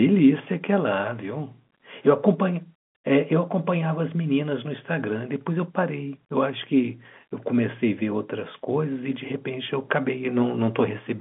delícia que é lá, viu? Eu acompanho, é, eu acompanhava as meninas no Instagram, depois eu parei. Eu acho que eu comecei a ver outras coisas e de repente eu acabei, não, não estou recebendo